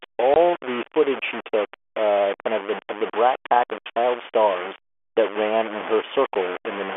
all the footage she took, uh, kind of the of the brat pack of child stars that ran in her circle in the